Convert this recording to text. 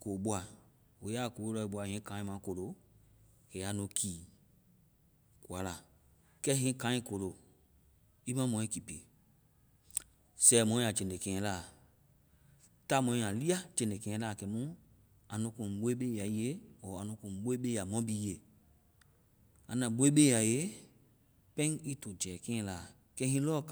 ko bɔa. Weyɛ a koe lɔ bɔa, hiŋi kaŋɛ ma kolo, kɛ ya nu kii kua la. Kɛ hiŋi kaŋɛ kolo, ii ma mɔɛ kipi. Sɛ mɔɛa jɛnikeŋla. Ta mɔɛa lia jɛnikeŋla. Kɛmu anu kuŋ boi be ya ii ye ɔɔ anu kuŋ boi be ya mɔ bi ye. Anda boi be a ye, pɛŋ ii to jɛ keŋ la. Kɛ hiŋi lɔ